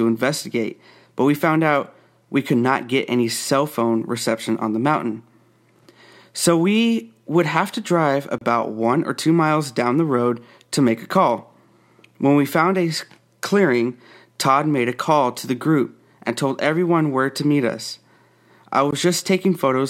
investigate, but we found out we could not get any cell phone reception on the mountain. So we would have to drive about one or two miles down the road to make a call. When we found a clearing, Todd made a call to the group and told everyone where to meet us. I was just taking photos